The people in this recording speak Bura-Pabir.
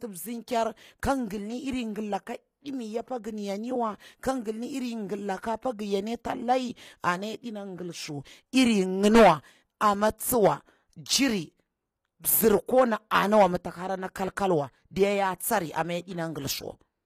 mzinker ka gi gilli ni iri laka ɗimiyya apa gan yaniwa, ka ngi gilni iri ngil laka apa ngi yoni cta layi, ana ina gilbu iri nginiwa amma tsuwa jiri mzir koni anawa mi tak hara kalkalwa diya ya tsari amma yaɗena gilsuwa.